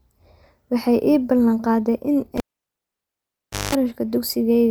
Waxay ii ballan qaaday in kharashka dugsigayga.